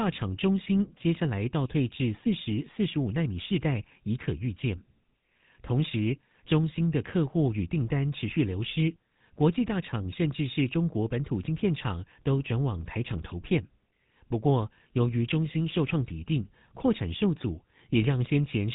大厂中芯接下来倒退至四十四十五纳米世代已可预见。同时，中芯的客户与订单持续流失，国际大厂甚至是中国本土晶片厂都转往台厂投片。不过，由于中芯受创底定，扩产受阻，也让先前市